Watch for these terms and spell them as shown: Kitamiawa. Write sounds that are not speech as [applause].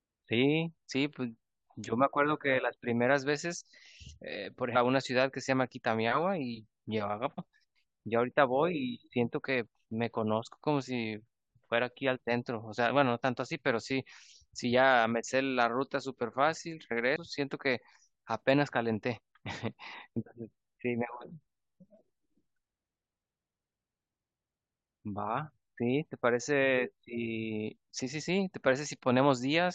sí, sí, pues yo me acuerdo que las primeras veces, eh, por a una ciudad que se llama Kitamiawa y llevaba Yo ahorita voy y siento que me conozco como si fuera aquí al centro. O sea, bueno, no tanto así, pero sí, sí ya me sé la ruta súper fácil, regreso, siento que apenas calenté. [laughs] Entonces, sí, me va. Sí, ¿te parece si... Sí, sí, sí, ¿te parece si ponemos días?